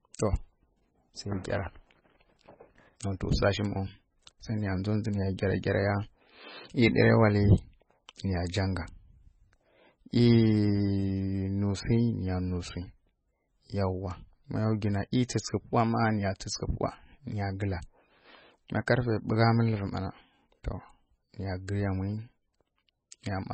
to se gyara nontǝ wsa shi ˈmau se niya ndzondzi niya gyara gyaraya e ɗerewali niya janga e nǝswi niya nuswi yauwa maya wgi na e tsǝtsǝghǝ puwa na niya tsǝtsǝghu puwa niya gǝla ma karfe ɓugha mǝllǝvǝ ma na niya gǝrǝyamwi niya ma